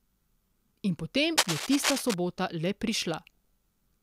In potem je tista sobota le prišla.